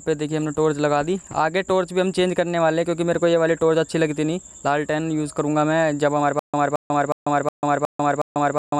पे देखिए हमने टॉर्च लगा दी आगे टॉर्च भी हम चेंज करने वाले हैं क्योंकि मेरे को ये वाली टॉर्च अच्छी लगती नहीं लाल टेन यूज़ करूँगा मैं जब हमारे